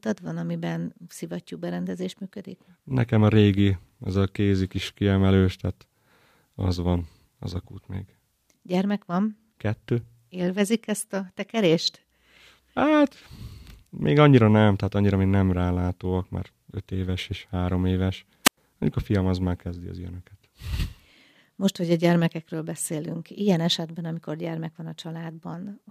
kutat van, amiben szivattyú berendezés működik? Nekem a régi, ez a kézi kis kiemelős, tehát az van, az a kút még. Gyermek van? Kettő. Élvezik ezt a tekerést? Hát, még annyira nem, tehát annyira mint nem rálátóak, már öt éves és három éves. Mondjuk a fiam az már kezdi az ilyeneket. Most, hogy a gyermekekről beszélünk, ilyen esetben, amikor gyermek van a családban,